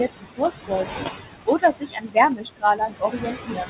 Kurs folgen oder sich an Wärmestrahlern orientieren.